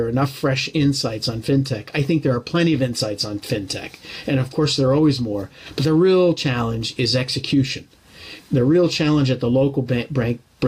enough fresh insights on fintech i think there are plenty of insights on fintech and of course there are always more but the real challenge is execution the real challenge at the local bank, bank